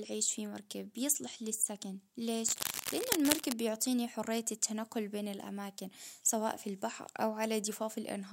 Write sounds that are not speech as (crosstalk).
العيش في بيت على شجرة، (hesitation) يكون جريب للطبيعة وفيه